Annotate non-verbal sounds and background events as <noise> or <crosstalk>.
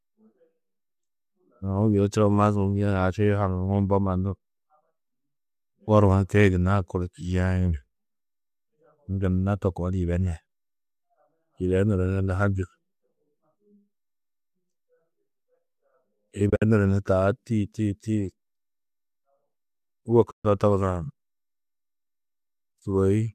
aũ yunu turo mazun yunu ašii haŋuwo mbo mannu, goruũ <unintelligible> gunna ha kunu yeĩ. Gunna to koo di yibenar, yibenuru ni nû <unintelligible> yibenuru taa tîyi tîyi wôku turo togusã sûgoi